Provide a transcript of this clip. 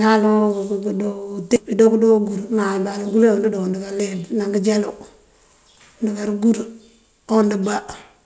mëëŋalúu kuundo itib Këëndoo këëndo këëngur bëëmáaj par ngungí und njoon, und kaaleempëná ngëënjálu undëëngur, ondëëmba,